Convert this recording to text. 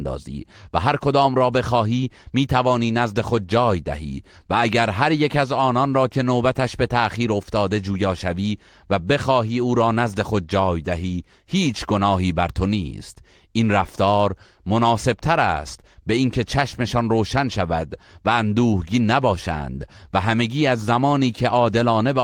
اندازی و هر کدام را بخواهی می توانی نزد خود جای دهی و اگر هر یک از آنان را که نوبتش به تأخیر افتاده جویا شوی و بخواهی او را نزد خود جای دهی هیچ گناهی بر تو نیست این رفتار مناسبتر است به اینکه چشمشان روشن شود و اندوهگی نباشند و همگی از زمانی که عادلانه به